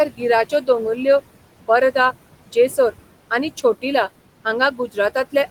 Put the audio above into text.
गिराच्यो दोंगुल्ल्यो, बरदा, जेसोर आनी छोटिला हांगां गुजरातांतले